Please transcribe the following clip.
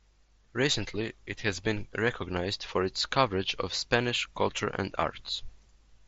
Recently, it has been recognized for its coverage of Spanish culture and arts.